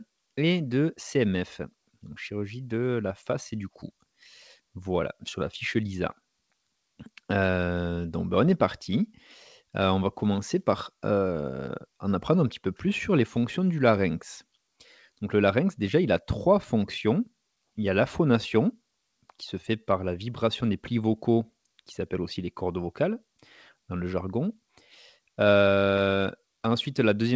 et de CMF, chirurgie de la face et du cou. Voilà, sur la fiche Lisa. Euh, donc ben, on est parti. on va commencer par en apprendre un petit peu plus sur les fonctions du larynx. Donc le larynx, déjà, il a trois fonctions. Il y a la qui se fait par la vibration des plis vocaux, qui s'appelle aussi les cordes vocales dans le jargon. Euh, ensuite, la deuxième